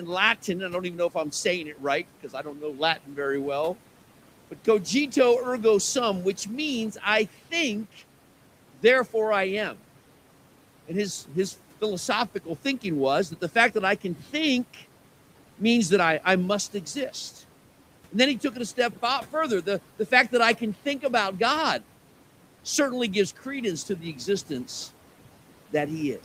Latin, I don't even know if I'm saying it right because I don't know Latin very well, but cogito ergo sum, which means I think, therefore I am. And his, his philosophical thinking was that the fact that I can think means that I, I must exist. And then he took it a step further the, the fact that I can think about God certainly gives credence to the existence that he